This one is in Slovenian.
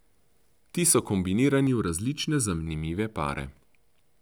Ti so kombinirani v različne zanimive pare.